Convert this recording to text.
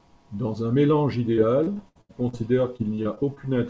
Dans un mélange idéal, on considère qu'il n'y a aucune